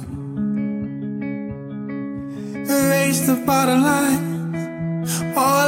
erase the bottom line. All